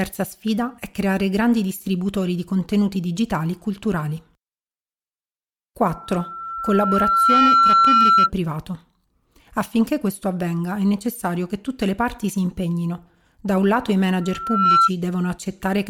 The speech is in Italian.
terza sfida è creare grandi distributori di contenuti digitali culturali. 4. Collaborazione tra pubblico e privato. Affinché questo avvenga è necessario che tutte le parti si impegnino, da un lato i manager pubblici devono accettare che